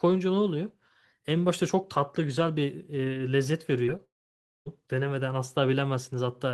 koyunca ne oluyor? En başta çok tatlı güzel bir e, lezzet veriyor. denemeden asla bilemezsiniz. Hatta